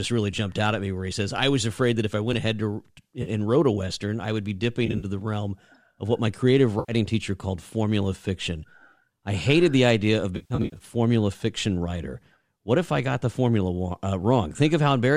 just really jumped out at me where he says, "I was afraid that if I went ahead to and wrote a western, I would be dipping into the realm of what my creative writing teacher called formula fiction. I hated the idea of becoming a formula fiction writer." What if I got the formula uh, wrong? Think of how embarrassing